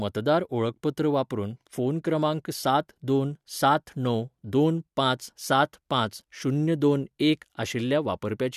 मतदार ओळखपत्र वापरून फोन क्रमांक सात दोन सात णव दोन पांच सात पांच शून्य दोन एक आशिल्ल्या वापरप्याची